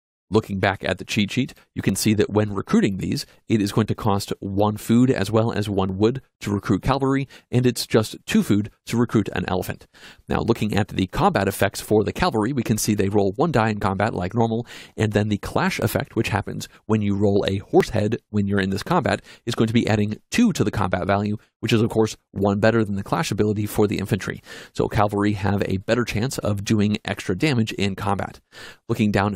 Looking back at the cheat sheet, you can see that when recruiting these, it is going to cost one food as well as one wood to recruit cavalry, and it's just two food to recruit an elephant. Now, looking at the combat effects for the cavalry, we can see they roll one die in combat like normal, and then the clash effect, which happens when you roll a horse head when you're in this combat, is going to be adding two to the combat value, which is, of course, one better than the clash ability for the infantry. So cavalry have a better chance of doing extra damage in combat. Looking down